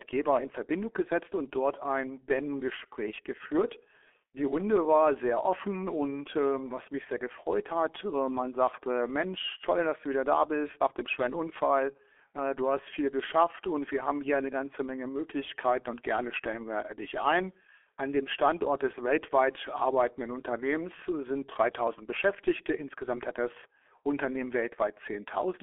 Arbeitgeber in Verbindung gesetzt und dort ein Ben-Gespräch geführt. Die Runde war sehr offen und äh, was mich sehr gefreut hat, äh, man sagte, Mensch, toll, dass du wieder da bist nach dem schweren Unfall. Äh, du hast viel geschafft und wir haben hier eine ganze Menge Möglichkeiten und gerne stellen wir dich ein. An dem Standort des weltweit arbeitenden Unternehmens sind 3000 Beschäftigte. Insgesamt hat das Unternehmen weltweit 10.000